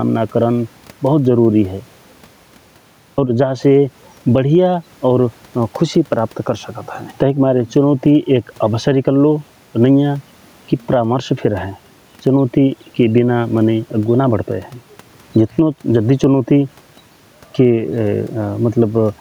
सामना करन बहुत ज़रूरी हए औ जा से बढ़िया और खुशी प्राप्त कर सकते हए । तहिक मारे चुनौती एक अवसर कल्लू नइया की परामर्श फिर हए चुनौती के बिना मनइ अग्गु नबढपए हए । जितनो जद्धि चुनौति केमतलब